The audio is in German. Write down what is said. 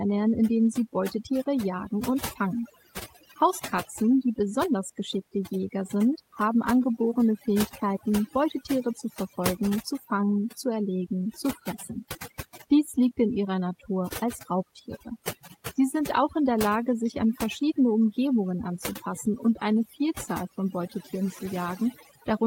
ernähren, indem sie Beutetiere jagen und fangen. Hauskatzen, die besonders geschickte Jäger sind, haben angeborene Fähigkeiten, Beutetiere zu verfolgen, zu fangen, zu erlegen, zu fressen. Dies liegt in ihrer Natur als Raubtiere. Sie sind auch in der Lage, sich an verschiedene Umgebungen anzupassen und eine Vielzahl von Beutetieren zu jagen, darunter